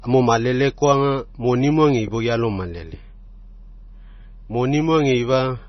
malele koa aga moni mo ageifa oi alomalele. Moni mo ageifa